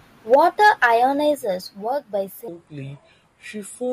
Water ionizers work by simply siphoning